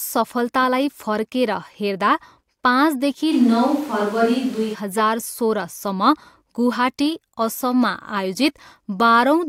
सफलतालाई फर्केर हेर्दा पाँचदेखि नौ फेब्रुअरी दुई हजार सोह्रसम्म गुवाहाटी, असममा आयोजित बाह्रौँ